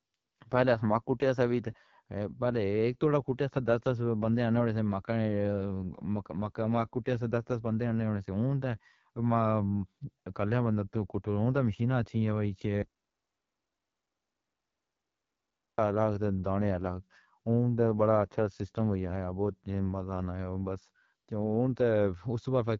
پہلے ہمارے کٹے سبھی پہلے ایک تھوڑا کٹے تھے دس دس بن دے آں نے مکھن مک ماکوٹے سے دس دس بن دے آں نے کہا ہمارا کلین بند تھا، کچرے ہوتے مشینات ہیں یا کہا لگ دھونے لگ بڑا اچھا سسٹم ہوا یا بوت مذاان آیا بس تو اس وقت